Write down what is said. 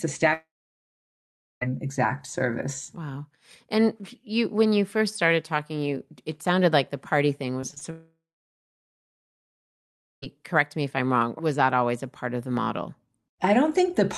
a staggering same exact service. Wow. And you when you first started talking you it sounded like the party thing was a correct me if I'm wrong was that always a part of the model? I don't think the